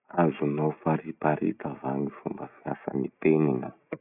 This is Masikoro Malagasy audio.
Azonao fariparita va gny fomba fiasan'ny penina?